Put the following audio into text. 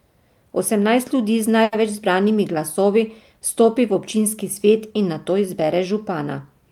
Osemnajst ljudi z največ zbranimi glasovi vstopi v občinski svet in nato izbere župana.